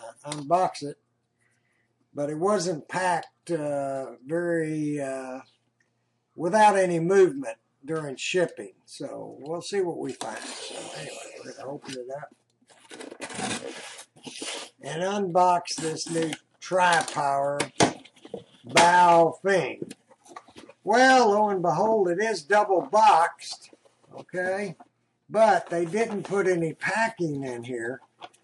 unbox it. But it wasn't packed uh, very, uh, without any movement during shipping. So we'll see what we find. So anyway, we're going to open it up and unbox this new Tri-Power Baofeng. Well, lo and behold, it is double boxed okay? But they didn't put any packing in here,